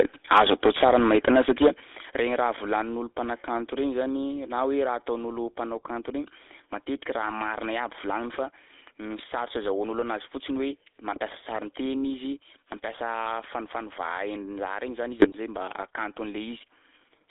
azo atao tsara ny mahita anazy satria regny raha volanin'olo mpanakanto regny zany na hoe raha ataon'olo mpanao kanto regny matetika raha marina iaby volaniny fa misy sarotsy azahoan'olo anazy fotsiny hoe mampiasa sarin-teny izyy, mampiasa fanofanovÃ endri-draha regny zany izy am'zay mba ahakanto an'le izy,